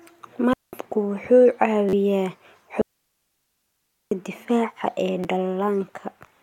Malabku wuxuu caawiyaa difaaca ee dhallaanka.